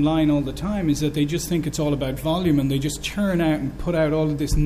online all the time is that they just think it's all about volume and they just churn out and put out all of this